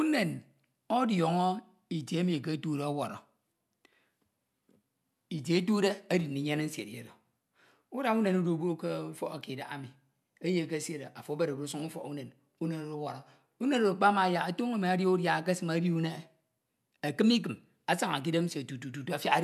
Umen ọdiọñọ itie emi eketude ọwọrọ itie etude edi ndinyene nsie edi oro, uda unen udubok k’ufọk eke idahaemi, eyi ekesiere afo eberede usuñ ufọk unen, unen oro ọwọrọ, unen oro akpana yak otono mi adia udia ekesun ebi unehe, ekim ikim asaña kidem nsie tutu afiak